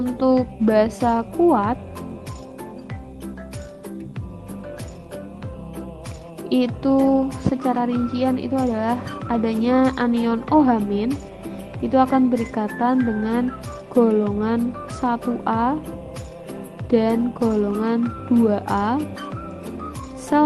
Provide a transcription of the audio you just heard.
untuk bahasa kuat itu secara rincian itu adalah adanya anion ohamin itu akan berikatan dengan golongan 1A dan golongan 2A